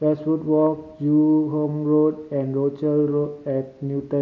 Westwood Walk Joo Hong Road and Rochelle at Newton